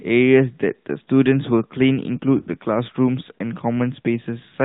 areas that the students will clean include the classrooms and common spaces such